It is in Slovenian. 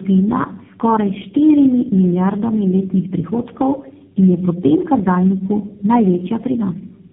skupina s skoraj štirimi milijardami letnih prihodkov in je po tem kazalniku največja pri nas.